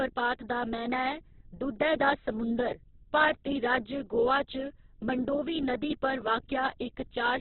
जलप्रपात दा मैह्‌‌‌ना ऐ दुद्धै दा समुंदर भारती राज्य गोवा च मंडोवी नदी पर वाक्या इक चार